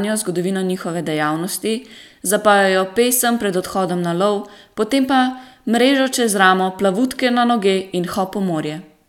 z zgodovino njihove dejavnosti, zapojejo pesem pred odhodom na lov, potem pa mrežo čez ramo, plavutke na noge in hop v morje!